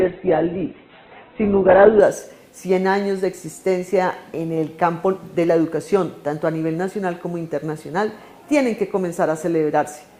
Universidad Libre. Sin lugar a dudas, 100 años de existencia en el campo de la educación, tanto a nivel nacional como internacional, tienen que comenzar a celebrarse.